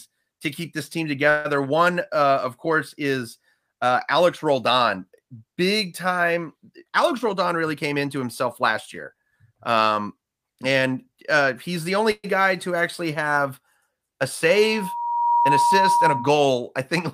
to keep this team together. One, uh, of course, is uh, Alex Roldan, big time. Alex Roldan really came into himself last year, um, and uh, he's the only guy to actually have a save, an assist, and a goal. I think